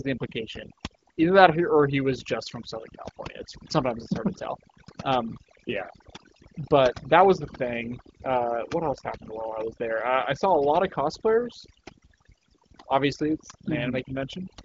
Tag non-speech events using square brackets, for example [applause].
the implication. Either that or he was just from Southern California. It's sometimes it's hard to tell. [laughs] Um, yeah. But that was the thing. Uh, what else happened while I was there? Uh, I saw a lot of cosplayers. Obviously, it's an mm-hmm. anime convention.